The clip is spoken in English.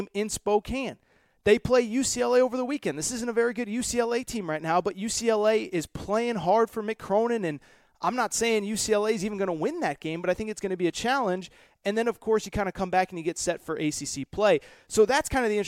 in Spokane. They play UCLA over the weekend. This isn't a very good UCLA team right now, but UCLA is playing hard for Mick Cronin, and I'm not saying UCLA is even going to win that game, but I think it's going to be a challenge. And then, of course, you kind of come back and you get set for ACC play. So that's kind of the